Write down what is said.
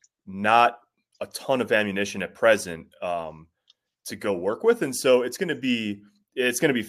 not a ton of ammunition at present um, to go work with, and so it's going to be it's going to be